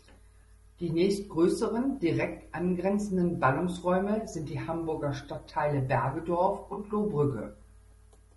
Die nächstgrößeren direkt angrenzenden Ballungsräume sind die Hamburger Stadtteile Bergedorf und Lohbrügge.